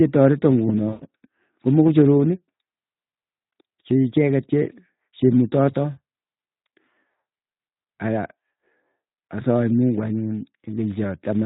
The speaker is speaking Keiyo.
che tareto ngunoo ko mochokoronik che icheket che cheimutoto. Araa asae mungu anyun eng kenyisie choo tamani